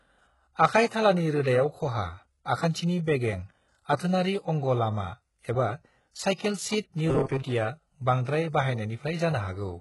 आखाइ थालानि रोदायाव खहा, आखान्थिनि बेगें, आथोनारि अंग' लामा एबा सायखेल सीट निउर'पेटीआ बांद्राय बाहायनायनिफ्राय जानो हागौ।